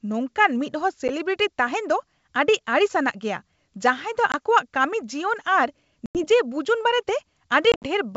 ᱱᱚᱝᱠᱟᱱ ᱢᱤᱫ ᱦᱚᱲ ᱥᱮᱞᱤᱵᱨᱤᱴᱤ ᱛᱟᱦᱮᱸᱱ ᱫᱚ ᱟᱹᱰᱤ ᱟᱹᱲᱤᱥᱼᱟᱱᱟᱜ ᱜᱮᱭᱟ, ᱡᱟᱦᱟᱸᱭ ᱫᱚ ᱟᱠᱚᱣᱟᱜ ᱠᱟᱹᱢᱤᱡᱤᱭᱚᱱ ᱟᱨ ᱱᱤᱡᱟᱹ ᱵᱩᱡᱩᱱ ᱵᱟᱨᱮᱛᱮ ᱟᱹᱰᱤ ᱰᱷᱮᱨ